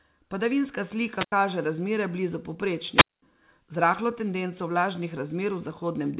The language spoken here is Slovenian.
Padavinska slika kaže razmere blizu povprečnim, z rahlo tendenco vlažnih razmer v zahodnem